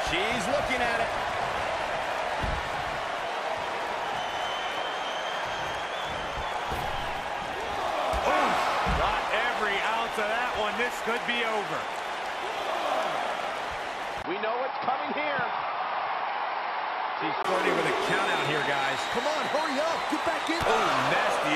She's looking at it. Oof, got every ounce of that one. This could be over. We know what's coming here. She's flirting with a count out here, guys. Come on, hurry up. Get back in. Oh, nasty